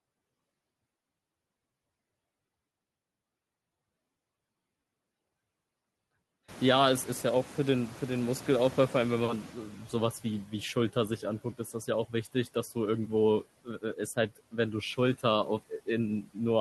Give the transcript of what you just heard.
Ja, es ist ja auch für den, für den Muskelaufbau, vor allem wenn man so- sowas wie, wie Schulter sich anguckt, ist das ja auch wichtig, dass du irgendwo, äh, ist halt, wenn du Schulter auf, in nur